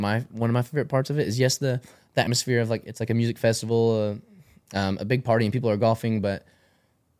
my one of my favorite parts of it is. Yes, the the atmosphere of like it's like a music festival, uh, um, a big party, and people are golfing, but